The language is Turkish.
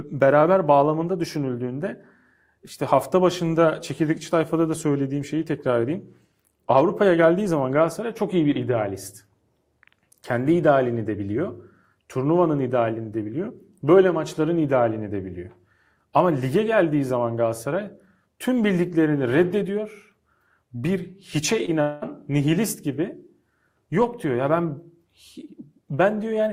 beraber bağlamında düşünüldüğünde işte hafta başında çekirdekçi tayfada da söylediğim şeyi tekrar edeyim. Avrupa'ya geldiği zaman Galatasaray çok iyi bir idealist. Kendi idealini de biliyor. Turnuvanın idealini de biliyor. Böyle maçların idealini de biliyor. Ama lige geldiği zaman Galatasaray tüm bildiklerini reddediyor. Bir hiçe inanan nihilist gibi yok diyor. Ya ben ben diyor yani